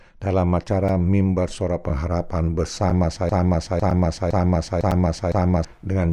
dalam acara Mimbar Suara Pengharapan bersama saya dengan